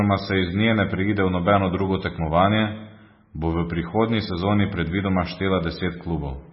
se iz nje ne preide v nobeno drugo tekmovanje, bo v prihodnji sezoni predvidoma štela deset klubov.